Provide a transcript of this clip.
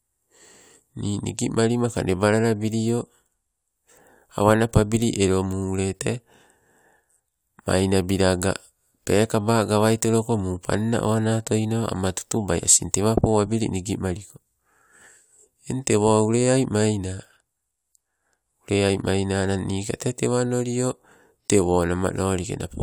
ni nigimalimaka nebalalabilio, awa anapabili elo mule tee mainabila aga peekaba gaweitoloko muu panna onatoino ama tutu bai asin, tewa po abili nigimaliko eng tewo uleai maina. Uleai mai, nananang niika te tewa onolio, tewo napo namanolike napo